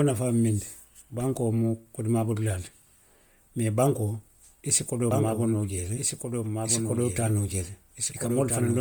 nafaa mu miŋ ti, bankoo mu kodi maaboo dulaa le ti. Mee bankoo. i se kodoo maaboo noo jee le, i se kodoo taa noo jee le. I ka moolu fanaŋ